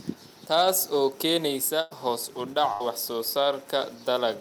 Taas oo keenaysa hoos u dhaca wax soo saarka dalagga.